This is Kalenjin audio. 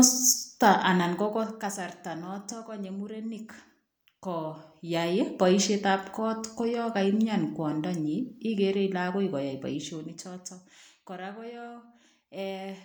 komostaa anan ko kasarta notoon kanyei murenik koyai boisiet ab koot ko yaan kaimian kwandanyiin igere Ile agoi koyai boisionik chotoon koyaan